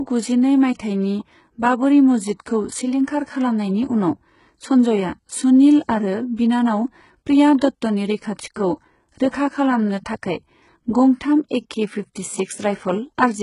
गुजिनै मायथाइनि बाबरि मस्जिदखौ सिलिंखार खालामनायनि उनाव, सनजयआ सुनिल आरो बिनानाव प्रिया दत्तनि रैखाथिखौ रोखा खालामनो थाखाय गंथाम एके फिफ्टि सिक्स राइफल